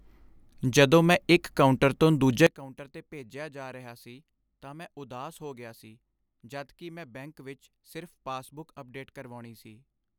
ਜਦੋਂ ਮੈਨੂੰ ਇੱਕ ਕਾਊਂਟਰ ਤੋਂ ਦੂਜੇ ਕਾਊਂਟਰ 'ਤੇ ਭੇਜਿਆ ਜਾ ਰਿਹਾ ਸੀ ਤਾਂ ਮੈਂ ਉਦਾਸ ਹੋ ਗਿਆ ਸੀ ਜਦ ਕਿ ਮੈਂ ਬੈਂਕ ਵਿੱਚ ਸਿਰਫ਼ ਪਾਸਬੁੱਕ ਅੱਪਡੇਟ ਕਰਵਾਉਣੀ ਸੀ।